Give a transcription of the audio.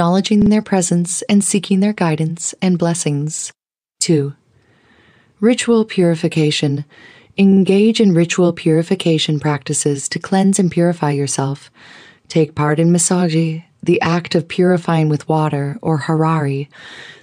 acknowledging their presence and seeking their guidance and blessings. 2. Ritual purification. Engage in ritual purification practices to cleanse and purify yourself. Take part in misogi, the act of purifying with water, or harai,